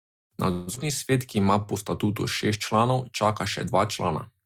Nadzorni svet, ki ima po statutu šest članov, čaka še dva člana.